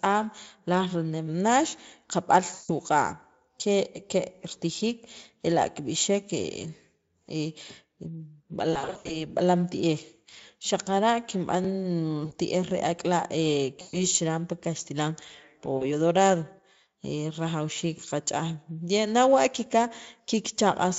ratz'am laj nimneex kaba'l chu q'a' ke' ke' ritijiik ela kib'ixeek bala e b'alam tieej xaqara' kib'an tieej re ak' la kib'iix chiran pi kaxtilan pollo dorado e rajawxiik ka ch'aaj bien nawa' kikaj ki kich'aq'ajsaaj